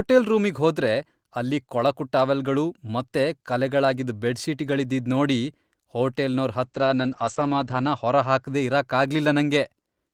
hotel ರೂಮಿಗ್ ಹೋದ್ರೆ ಅಲ್ಲಿ ಕೊಳಕು ಟವೆಲ್ಗಳು ಮತ್ತೆ ಕಲೆಗಳಾಗಿದ್ ಬೆಡ್ಶೀಟ್ಗಳಿದ್ದಿದ್ ನೋಡಿ ಹೋಟೆಲ್ನೋರ್ ಹತ್ರ ನನ್ ಅಸಮಾಧಾನ ಹೊರಹಾಕ್ದೆ ಇರಕ್ಕಾಗ್ಲಿಲ್ಲ ನಂಗೆ..